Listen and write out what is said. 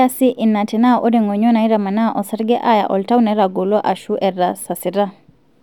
kiasa ina tena ore ngonyo naitamanaa osarge aya oltau netagolo ashu etasasita.